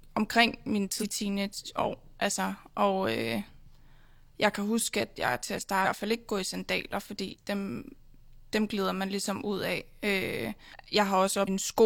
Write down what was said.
omkring min tidlige teenageår, altså, og øh, jeg kan huske, at jeg til at starte hvert fald ikke gå i sandaler, fordi dem, dem glider man ligesom ud af. Øh, jeg har også mine sko,